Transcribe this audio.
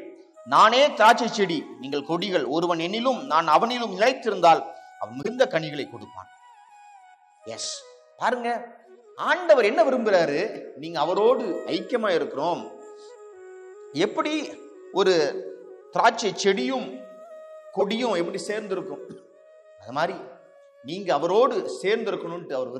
நானே திராட்சை செடி நீங்கள் கொடிகள் ஒருவன் என்னிலும் நான் அவனிலும் இழைத்திருந்தால் அவன் கனிகளை கொடுப்பான் எஸ் பாருங்க ஆண்டவர் என்ன விரும்புகிறாரு நீங்க அவரோடு ஐக்கியமா இருக்கிறோம் எப்படி ஒரு திராட்சை செடியும் கொடியும் எப்படி சேர்ந்திருக்கும் அது மாதிரி நீங்க அவரோடு சேர்ந்திருக்கணும்ட்டு அவர்